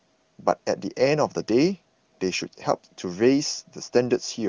but at the end of the day they should help to raise the standards here